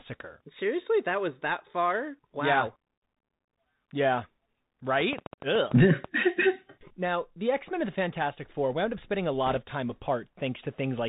Massacre. Seriously? That was that far? Wow. Yeah. yeah. Right? Ugh. Now, the X Men and the Fantastic Four wound up spending a lot of time apart thanks to things like